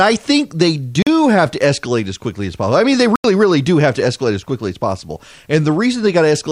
I think they do have to escalate as quickly as possible. I mean, they really, really do have to escalate as quickly as possible. And the reason they got to escalate